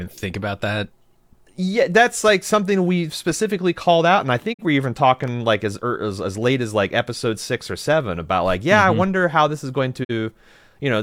think about that. Yeah, that's like something we specifically called out, and I think we're even talking like as as, as late as like episode six or seven about like, yeah, mm-hmm. I wonder how this is going to, you know,